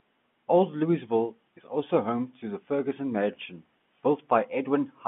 Old Louisville is also home to the Ferguson Mansion, built by Edwin